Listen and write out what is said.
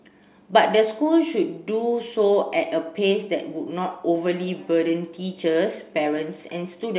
but the school should do so at a pace that would not overly burden teachers parents and